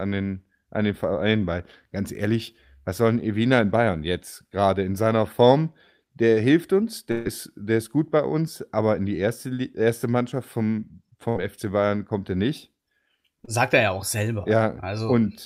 an den, an den Verein. Weil ganz ehrlich, was soll ein Evina in Bayern jetzt gerade in seiner Form? Der hilft uns, der ist, der ist gut bei uns, aber in die erste, erste Mannschaft vom, vom FC Bayern kommt er nicht. Sagt er ja auch selber. Ja, also. und